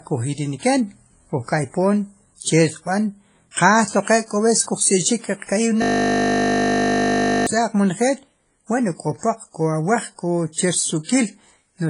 kujinilken koj kaypon che ri xqb'an qajtloqe' koves koj sik'xik keq kaqiy wna'q rsaq njel wen nu' kopoq ko awaj ko che rsuk'kil